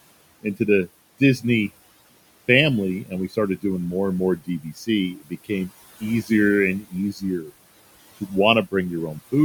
into the Disney family, and we started doing more and more DVC. It became easier and easier to want to bring your own food.